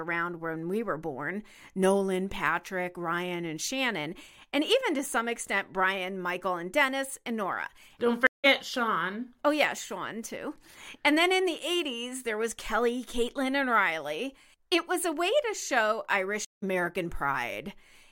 around when we were born, Nolan, Patrick, Ryan, and Shannon, and even to some extent, Brian, Michael, and Dennis, and Nora. Don't forget Sean. Oh, yeah, Sean, too. And then in the 80s, there was Kelly, Caitlin, and Riley. It was a way to show Irish American pride.